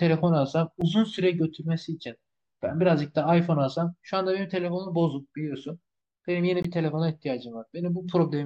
telefon alsam uzun süre götürmesi için ben birazcık da iPhone alsam şu anda benim telefonum bozuk biliyorsun. Benim yeni bir telefona ihtiyacım var. Benim bu problemi